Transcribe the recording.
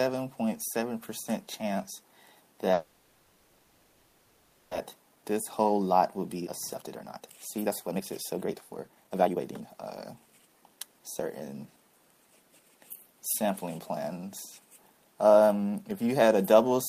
67.7% chance that this whole lot will be accepted or not. See, that's what makes it so great for evaluating uh, certain sampling plans. Um, if you had a double